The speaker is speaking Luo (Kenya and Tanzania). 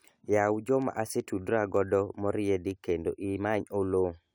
yaw joma asetudra godo moriedi kendo imany Oloo